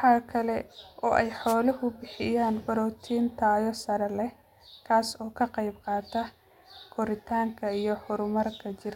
Waxaa kala oo ay xooluhu bixiyaan borotiin tayo sare leh, kaas oo ka qayb qaata koritaanka iyo horumarka